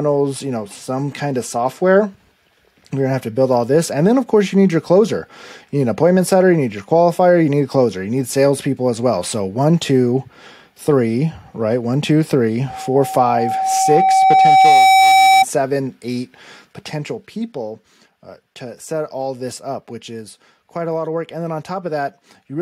ClickFunnels, you know, some kind of software. You're gonna have to build all this. And then of course you need your closer. You need an appointment setter, you need your qualifier, you need a closer, you need salespeople as well. So one, two, three, right? One, two, three, four, five, six potential, maybe even seven, eight potential people uh, to set all this up, which is quite a lot of work. And then on top of that, you